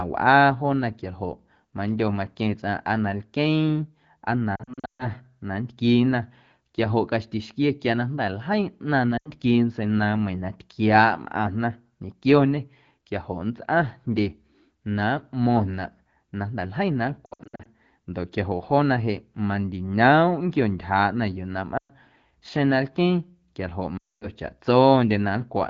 wꞌaa joona quiajoꞌ mandyo maqueⁿ tsꞌaⁿ aa na nlqueeⁿ aa na nnaⁿ na nntquiina quiajoꞌ quia na caxtixquie jnda̱ ljeiⁿ ꞌnaⁿ na nntquii ntseinaaⁿ meiiⁿ na tquiaaꞌ mꞌaⁿna ñequioñe quiajoꞌ nntsꞌaⁿ jndye na nꞌmo̱ⁿnaꞌ na jnda̱ ljeiⁿ na nlcwaꞌna ndoꞌ quiajoꞌ joona jeꞌ mandiñoomꞌ nnquiontyjaaꞌna yuu na mꞌaⁿ xeⁿ na lqueeⁿ quialjoꞌ chaꞌtsondyena nlcwaꞌna.